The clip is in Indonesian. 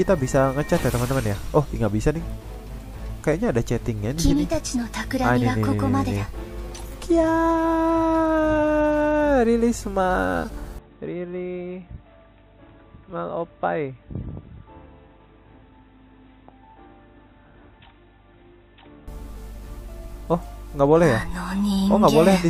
kita bisa ngechat ya teman-teman ya oh nggak bisa nih kayaknya ada chattingnya di sini ah ini ini, ini, ini. Kia rilis ma rilis mal opai oh nggak boleh ya oh nggak boleh